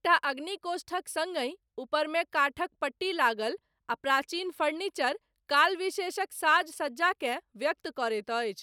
अग्निकोष्ठक सङ्गहि, ऊपरमे काठक पट्टी लागल, आ प्राचीन फर्नीचर, काल विशेषक साज सज्जाकेँ व्यक्त करैत अछि।